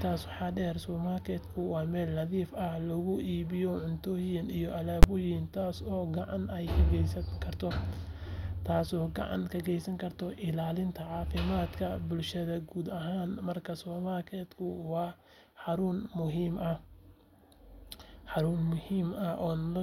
intaas waxaa dheer supermarket-ku waa meel si nadiif ah loogu iibiyo cuntooyin iyo alaabooyin taasoo gacan ka geysanaysa ilaalinta caafimaadka bulshada guud ahaan markaa supermarket-ku waa xarun muhiim ah oo